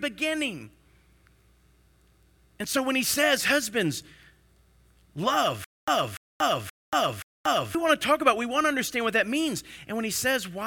beginning. And so when he says, Husbands, love. want to talk about, we want to understand what that means. And when he says,